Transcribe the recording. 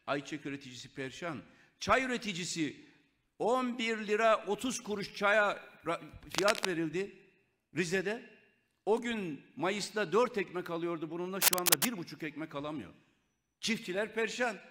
ayçiçek üreticisi perişan. Çay üreticisi 11 lira 30 kuruş çaya fiyat verildi Rize'de. O gün Mayıs'ta 4 ekmek alıyordu bununla şu anda 1,5 ekmek alamıyor. Çiftçiler perişan.